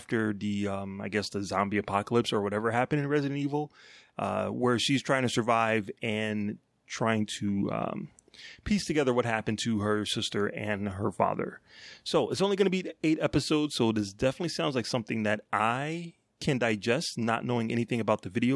after the, um, I guess, the zombie apocalypse or whatever happened in Resident Evil, uh, where she's trying to survive and trying to um, piece together what happened to her sister and her father. So it's only going to be eight episodes. So this definitely sounds like something that I can digest, not knowing anything about the video